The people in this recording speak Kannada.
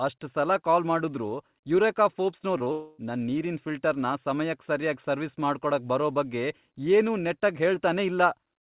ಅಷ್ಟ್ ಸಲ ಕಾಲ್ ಮಾಡುದ್ರೂ ಯುರೇಕಾ ಫೋರ್ಬ್ಸ್ನೋರು ನನ್ ನೀರಿನ್ ಫಿಲ್ಟರ್ನ ಸಮಯಕ್ ಸರ್ಯಾಗಿ ಸರ್ವಿಸ್ ಮಾಡ್ಕೊಡಕ್ ಬರೋ ಬಗ್ಗೆ ಏನೂ ನೆಟ್ಟಗ್ ಹೇಳ್ತನೇ ಇಲ್ಲ,